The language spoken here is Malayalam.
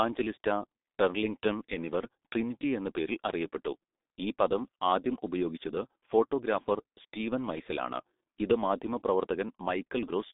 ഇവാഞ്ചലിസ്റ്റ, ടർലിംഗ്ടൺ എന്നിവർ ട്രിനിറ്റി എന്ന പേരിൽ അറിയപ്പെട്ടു, ഈ പദം ആദ്യം ഉപയോഗിച്ചത് ഫോട്ടോഗ്രാഫർ സ്റ്റീവൻ മൈസൽ ആണ്, ഇത് മാധ്യമപ്രവർത്തകൻ മൈക്കൽ ഗ്രോസ്